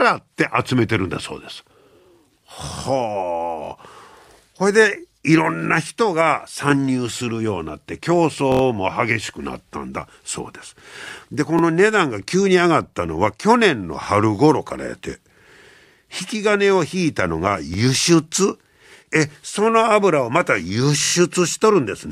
って集めてるんだそうです。はあ。これでいろんな人が参入するようになって競争も激しくなったんだそうです。でこの値段が急に上がったのは去年の春頃からやって引き金を引いたのが輸出えその油をまた輸出しとるんです